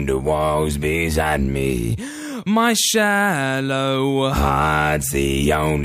the walls beside me. My shallow heart's the only